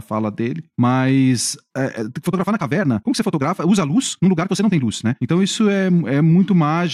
fala dele, mas é, é, fotografar na caverna, como que você fotografa, usa a luz num lugar que você não tem luz, né? Então isso é, é muito mágico